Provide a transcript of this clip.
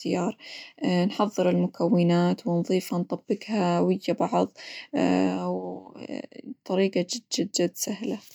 الإختيار، نحظر المكونات، ونظيفها، نطبقها ويا بعظ، و طريقة جد جد سهلة.